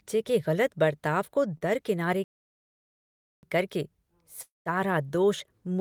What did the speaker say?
के गलत बर्ताव को दरकिनारे करके सारा दोष